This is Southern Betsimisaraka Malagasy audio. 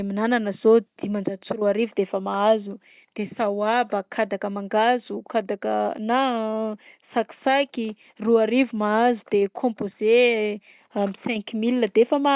amin'anana zao dimanjato sy roa arivo de efa mahazo, de sahoaba, kadaka mangahazo, kadaka na sakisaky roa arivo mahazo de composé am'cinq mille de efa